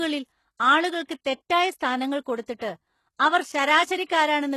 ആളുകൾക്ക് തെറ്റായ സ്ഥാനങ്ങൾ കൊടുത്തിട്ട് അവർ ശരാശരിക്കാരാണെന്ന്